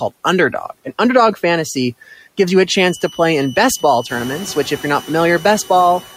called Underdog. And Underdog Fantasy gives you a chance to play in best ball tournaments, which, if you're not familiar, best ball